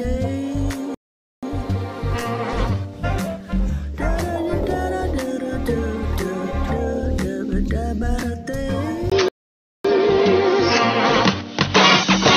Bharate.